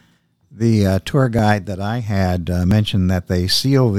the uh, tour guide that I had uh, mentioned that they seal